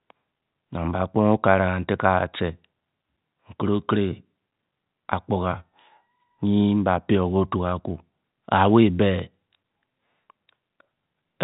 nang ban kpuga okagara kánták ke wo ake nkere-okere akpuga nyi ba' pay o ke otugaku a' wa' be. ke